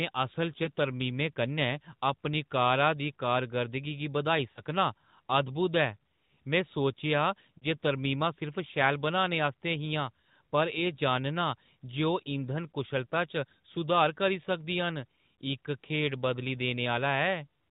में असलै च तरमीमें कन्नै अपनी कारा दी कारकर्दगी गी बधाई सकनां, अद्‌भुत ऐ। में सोचेआ जे तरमीमां सिर्फ शैल बनाने आस्तै हियां, पर एह् जानना जे ओह् इंधन कुशलता च सुधार करी सकदियां न, इक खेढ बदली देने आह्‌ला ऐ।